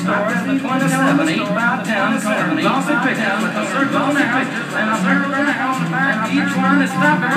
I proceeded to tell him the story of the 27 8 by 10 colored glossy pictures with the circles and arrows and a paragraph on the